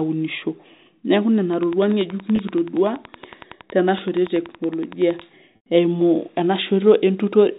aunisho neeku nena roruat ng'ejuk nikitodua tena shoto e teknolojia eimu enashoto entu